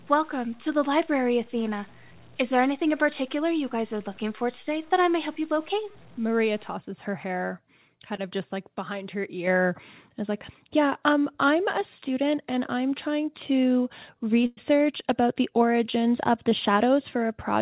Welcome to the library, Athena. Is there anything in particular you guys are looking for today that I may help you locate? Marija tosses her hair kind of just like behind her ear. I was like, "Yeah, um I'm a student and I'm trying to research about the origins of the shadows for a